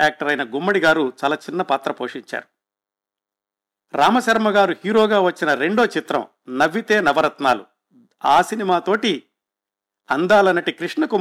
actor అయిన గుమ్మడి గారు చాలా చిన్న పాత్ర పోషించారు రామశర్మ గారు హీరోగా వచ్చిన రెండో చిత్రం నవ్వితే నవరత్నాలు ఆ సినిమాతోటి అందాల నటి కృష్ణకుమారి